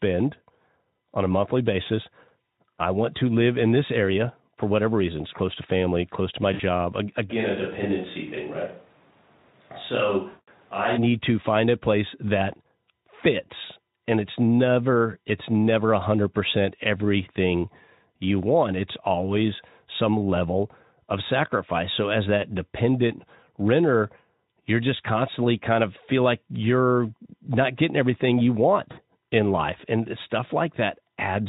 spend on a monthly basis. I want to live in this area for whatever reasons, close to family, close to my job. Again, a dependency thing, right? So I need to find a place that fits and it's never it's never 100% everything you want. It's always some level of sacrifice. So as that dependent renter, you're just constantly kind of feel like you're not getting everything you want in life. And stuff like that adds